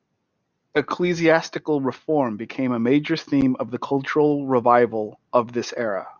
Ecclesiastical reform became a major theme of the cultural revival of this era.